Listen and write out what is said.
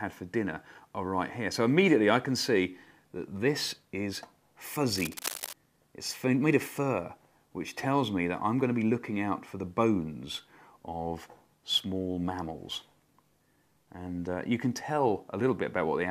had for dinner are right here. So immediately I can see that this is fuzzy. It's made of fur, which tells me that I'm going to be looking out for the bones of small mammals. And uh, you can tell a little bit about what the